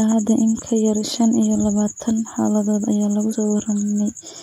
hadda, in ka yar shan iyo labatan xaaladood ayaa lagu soo warramey